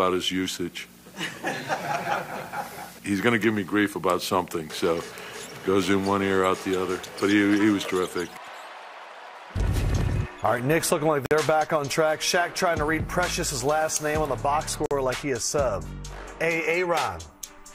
his usage. he's going to give me grief about something, so goes in one ear, out the other. But he, he was terrific. All right, Knicks looking like they're back on track. Shaq trying to read Precious's last name on the box score like he is sub. A A Rod.